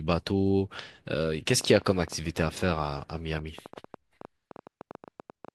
bateau? Euh, qu'est-ce qu'il y a comme activité à faire à, à Miami?